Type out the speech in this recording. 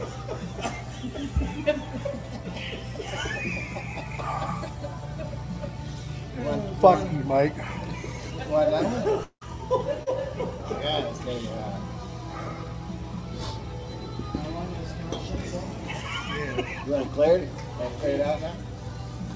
Fuck you, Mike. What? God, it's Yeah. You want clear now?